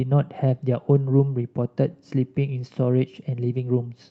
not have their own room reported sleeping in storage and living rooms